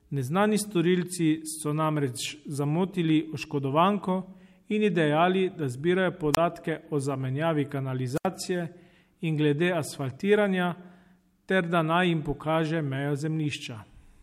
Neznani storilci so namreč zamotili oškodovanko in ji dejali, da zbirajo podatke o zamenjavi kanalizacije in glede asfaltiranja ter da naj jim pokaže mejo zemljišča.